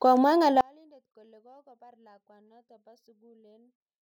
Komwa ng'alalindet kole kokobar lakwanoto bo sugul eng